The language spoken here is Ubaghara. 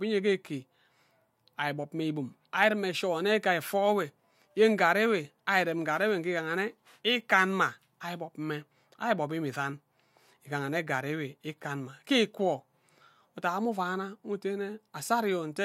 ke eke ari igbob mme ke ibam ari iri mme sure nne ke afor enwe yen ngari enwe ari mem agari nwo ari irime sure nne ike afa ewe yen ngarri ewe ke igaha nne ikom mma ari igbob mme ari igbobi mme isan ivi ga hara nne ngarri enwe ikan mma ke igwo odai mm uvana ngu udo nne ate asa ari